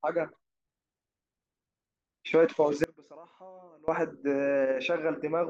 حاجه شوية فوازير الواحد آه، شغل دماغه